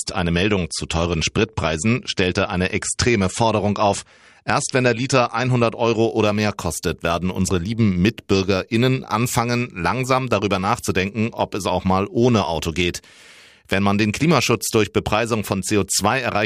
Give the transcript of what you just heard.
eine Meldung zu teuren Spritpreisen, stellte eine extreme Forderung auf. Erst wenn der Liter 100 Euro oder mehr kostet, werden unsere lieben MitbürgerInnen anfangen, langsam darüber nachzudenken, ob es auch mal ohne Auto geht. Wenn man den Klimaschutz durch Bepreisung von CO2 erreichen